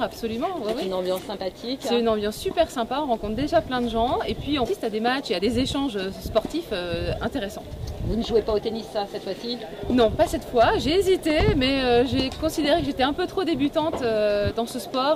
absolument. C'est une ambiance sympathique. C'est une ambiance super sympa, on rencontre déjà plein de gens, et puis en assiste à des matchs et à des échanges euh, sportifs euh, intéressants. Vous ne jouez pas au tennis ça, cette fois-ci Non, pas cette fois. J'ai hésité, mais euh, j'ai considéré que j'étais un peu trop débutante euh, dans ce sport